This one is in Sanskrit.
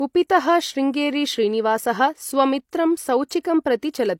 कुपितः शृंगेरी श्रीनिवासः स्वमित्रं सौचिकं प्रति चलति।